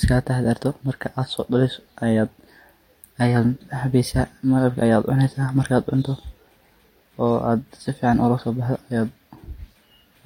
iskaga taxadarto marka ad sodaliso ayad malabka cuneysa markad cunto oo ad sifican olasobaxdo ayad